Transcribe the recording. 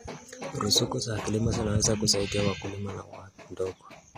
Ruzuku za kilimo zinaweza kusaidia wakulima wa ndogo.